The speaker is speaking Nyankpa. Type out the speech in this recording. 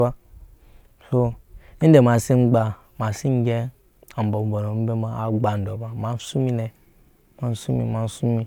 ba so ende ema si gba ema sin gyɛp anyi sa sa ka ba gba ndɔɔ ba ema suŋ emi ma suŋ emi ma suŋ mi